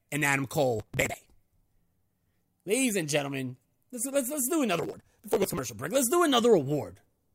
and Adam Cole, baby. Ladies and gentlemen, let's, let's, let's do another award before we go to commercial break, let's do another award.